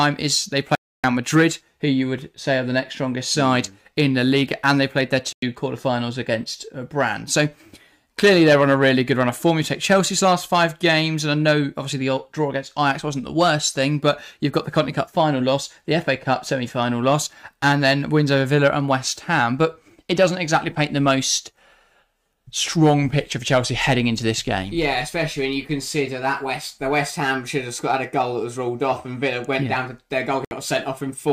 time, is they played Madrid, who you would say are the next strongest side in the league, and they played their two quarterfinals against uh, Brann. So clearly, they're on a really good run of form. You take Chelsea's last five games, and I know obviously the draw against Ajax wasn't the worst thing, but you've got the Continental Cup final loss, the FA Cup semi final loss, and then wins over Villa and West Ham. But it doesn't exactly paint the most strong picture for Chelsea heading into this game. Yeah, especially when you consider that West the West Ham should have had a goal that was ruled off and Villa went yeah. down to their goalkeeper got sent off in four